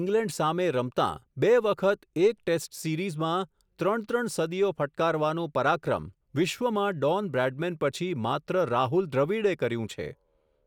England સામે રમતાં, બે વખત એક ટેસ્ટ સિરીઝમાં, ત્રણ ત્રણ સદીઓ ફટકારવાનું પરાક્રમ, વિશ્વમાં ડોન બ્રેડમેન પછી માત્ર રાહુલ દ્રવિડે કર્યું છે.